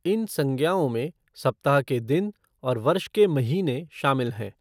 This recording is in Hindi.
इन संज्ञाओं में सप्ताह के दिन और वर्ष के महीने शामिल हैं।